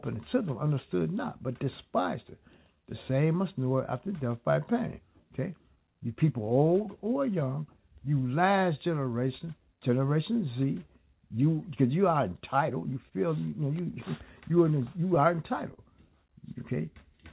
opened to them, understood not, but despised it. The same must know it after death by pain. Okay? You people old or young, you last generation, Generation Z, you because you are entitled. You feel you know, you you you are entitled. Okay,